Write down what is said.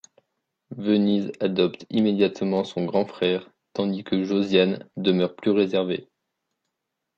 Venise adopte immédiatement son grand frère, tandis que Josiane demeure plus réservée.